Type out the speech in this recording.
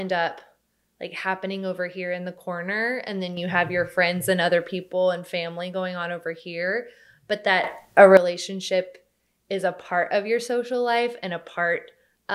end up like happening over here in the corner and then you have your friends and other people and family going on over here, but that a relationship is a part of your social life and a part